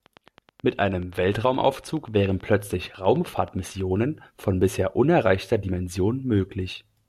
Mit einem Weltraumaufzug wären plötzlich Raumfahrtmissionen von bisher unerreichter Dimension möglich.